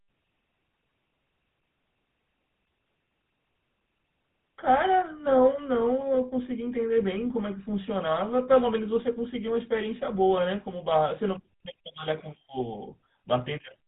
Cara, não, não, eu consegui entender bem como é que funcionava. Pelo menos você conseguiu uma experiência boa, né? Como bar. Você não trabalha como bartender?